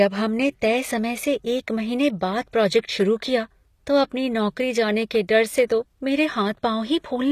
जब हमने तय समय से एक महीने बाद प्रोजेक्ट शुरू किया, तो अपनी नौकरी जाने के डर से तो मेरे हाथ पाँव ही फूलने